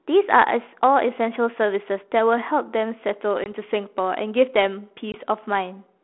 these are as all essential services that will help them settle into Singapore and give them peace of mind